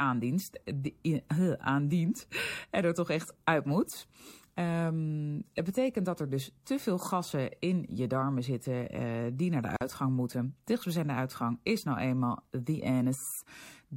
aandient, eh, eh, aandient en er toch echt uit moet. Ehm, het betekent dat er dus te veel gassen in je darmen zitten eh, die naar de uitgang moeten. Dichtstbijzijnde uitgang is nou eenmaal the anus.